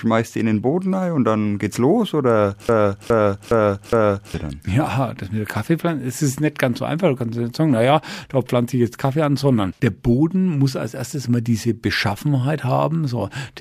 schmeißt sie in den Boden ein und dann geht's los? Oder dann? Ja, das mit der Kaffeepflanze, es ist nicht ganz so einfach. Du kannst nicht sagen, naja, da pflanze ich jetzt Kaffee an, sondern der Boden muss als erstes mal diese Beschaffenheit haben. So,